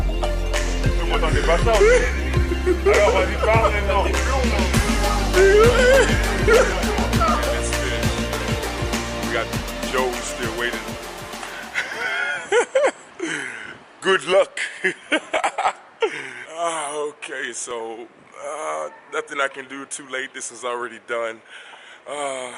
Passa. Alors, on va lui parler maintenant. We got Joe still waiting. Good luck. uh, okay, so uh, nothing I can do too late. This is already done. Uh,